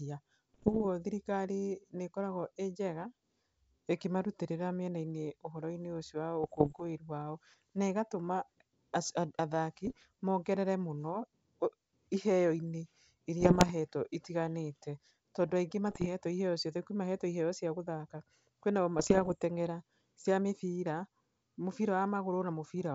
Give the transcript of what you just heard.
Ũguo thirikari nĩ ĩkoragwo ĩĩ njega ĩkĩmarutĩrĩra mĩena-inĩ ũhoro-inĩ ũcio wa ũkũngũĩri wao na ĩgatũma athaki mongerere mũno iheo-inĩ irĩa mahetwo itiganĩte. Tondũ aingĩ matihetwo iheo ciothe, kwĩ mahetwo iheo cia gũthaka, kwĩna ona cia gũtengera, cia mũbira, mũbira wa magũrũ na mũbira